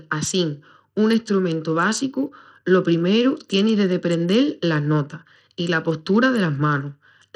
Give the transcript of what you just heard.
assín un estrumentu básicu, lo primeru tienis de deprendel las notas i la postura delas manus.